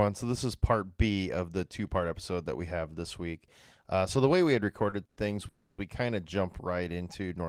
so this is part B of the two part episode that we have this week. Uh, so, the way we had recorded things, we kind of jump right into